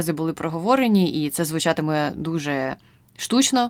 були проговорені, і це звучатиме дуже штучно